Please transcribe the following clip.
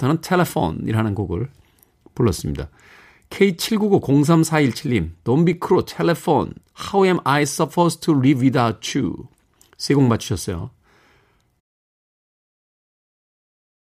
텔레폰이라는 곡을 불렀습니다. K79903417님, 돈비 크루, 텔레폰, How am I supposed to live without you? 세 곡 맞추셨어요. 정인님께서 How am I supposed to